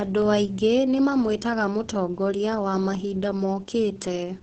Andũ aingĩ nĩ maamwĩtaga mũtongoria wa mahinda mokĩte.